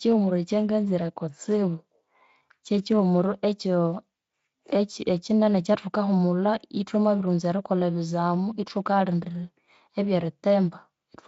Ekyihumuru ekyanganzire kutsibu, kyekyihumuru ekyinene ekyathukahumulha ithwamabiriwunza erikolha ebizamu ithukayalindirira ebyeri themba.